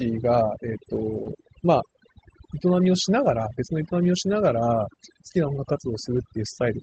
ちが、えっ、ー、と、まあ、営みをしながら、別の営みをしながら、好きな音楽活動をするっていうスタイル